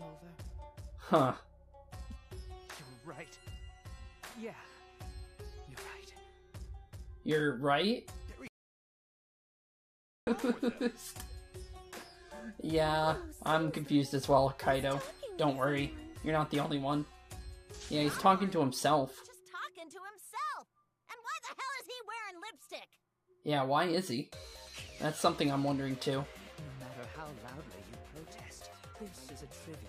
over. Huh. You're right. Yeah. You're right. You're right? confused. yeah, I'm confused as well, Kaito. Don't worry, you're not the only one. Yeah, he's talking to himself. Just talking to himself. And why the hell is he wearing lipstick? Yeah, why is he? That's something I'm wondering too matter how loudly you protest, this is a trivial